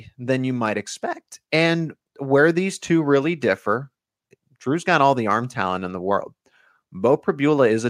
than you might expect. And where these two really differ Drew's got all the arm talent in the world. Beau Pribula is a